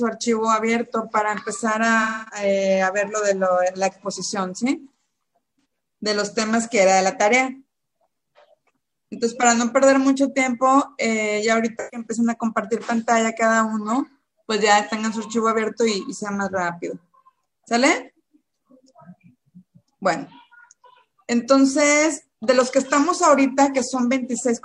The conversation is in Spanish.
archivo abierto para empezar a, eh, ver lo de la exposición, ¿sí? De los temas que era de la tarea. Entonces, para no perder mucho tiempo, eh, ya ahorita empiecen a compartir pantalla cada uno, pues ya tengan su archivo abierto y, y sea más rápido. ¿Sale? Bueno, entonces, de los que estamos ahorita, que son 26